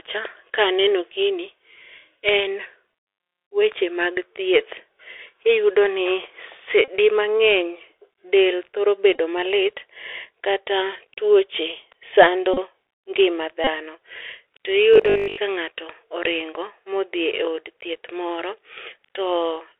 pacha ka aneno gini en weche mag thieth, iyudo ni di mang'eny del thoro bedo malit. Kata tuoche sando ngima dhano. To iyudo ni ka ng'ato oringo modhi e od thieth moro to